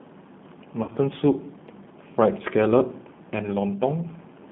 Mutton Soup Fried Scallop and Lontong